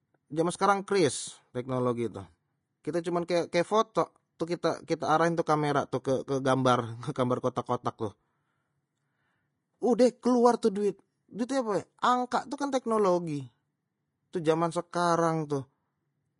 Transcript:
zaman sekarang kris teknologi itu, kita cuman kayak kayak foto tu kita kita arahin tu ke kamera tuh ke ke gambar, gambar kotak-kotak tuh udeh keluar tu duit, duitnye ape angka tu kan teknologi. Itu zaman sekarang tuh